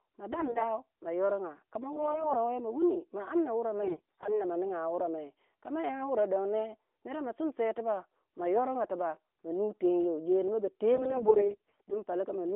ma damdau ma yoronga. Ka ma woh yi wure wei ma wuni ma amna ma ninga wure mei, kama ya wurei don ne mere ma simse tibak, ma yoronga tibak, jendi mei ba temino buri palaka ma nu